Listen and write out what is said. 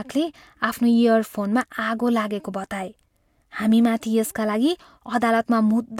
ग्राहकले आफ्नो इयरफोनमा आगो लागेको बताए। हामीमाथि यसका लागि अदालतमा मुद्दा